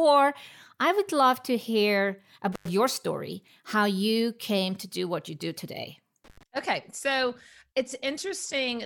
before, I would love to hear about your story, how you came to do what you do today. Okay, so it's interesting